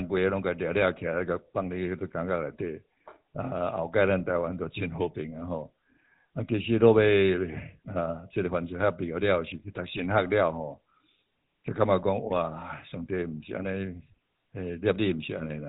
规个拢甲掠掠起来甲放咧迄个感觉内底啊后界咱台湾都真和平啊吼啊其实落尾啊即个犯罪遐毕业了是去读新学了吼就感觉讲哇上帝毋是安尼诶念你毋是安尼啦